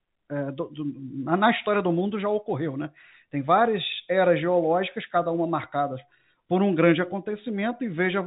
é, do, do, na história do mundo já ocorreu, né? Tem várias eras geológicas, cada uma marcada por um grande acontecimento, e veja